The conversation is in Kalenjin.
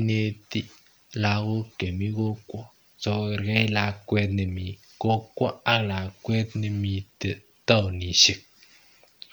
cheineti lagok Chemi kokwo sikokerkeit lakwet nemi kokwo ak taonishek